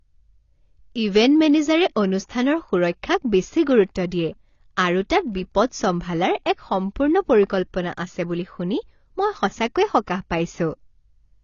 Event মেনেজাৰে অনুষ্ঠানৰ সুৰক্ষাক বেছি গুৰুত্ব দিয়ে আৰু তাত বিপদ চম্ভালাৰ এক সম্পূৰ্ণ পৰিকল্পনা আছে বুলি শুনি মই সঁচাকৈয়ে সকাহ পাইছোঁ।